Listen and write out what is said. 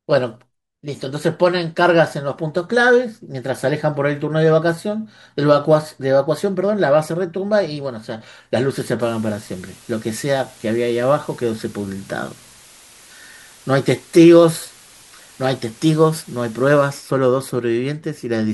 Bueno, listo, entonces ponen cargas en los puntos claves, mientras se alejan por el turno de evacuación, de evacua- de evacuación, perdón, la base retumba y bueno, o sea, las luces se apagan para siempre. Lo que sea que había ahí abajo quedó sepultado. No hay testigos, no hay testigos, no hay pruebas, solo dos sobrevivientes y la